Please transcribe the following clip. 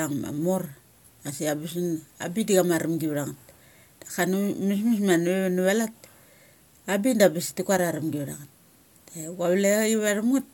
ithung ma mor asik am bes, ambik da cha ma arumgi vtha ngeth. Da ka ames mes ma nare na va lat a bik da besti kuar ia arumgi vtha ngeth. Gua vlek a chi vathumngeth